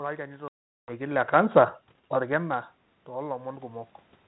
Inguraa ilchanito loimieki le cancer olkina to lomon kumok.